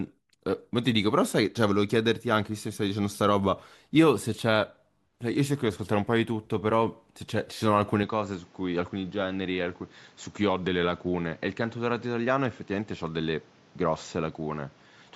eh, ma ti dico, però sai, cioè, volevo chiederti anche, visto che stai dicendo sta roba, io se c'è... cioè, io cerco di ascoltare un po' di tutto, però se c'è- ci sono alcune cose su cui, alcuni generi alcu- su cui ho delle lacune. E il cantautorato italiano effettivamente ho delle grosse lacune. Tu